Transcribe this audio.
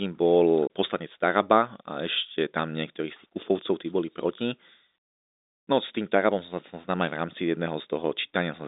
bol poslanec Taraba a ešte tam niektorí z tých kufovcov, tí boli proti. No s tým Tarabom som sa, som aj v rámci jedného z toho čítania som